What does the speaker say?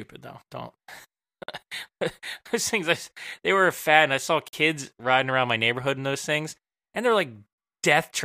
stupid though. Don't. those things, I, they were a fad, and I saw kids riding around my neighborhood in those things, and they're like death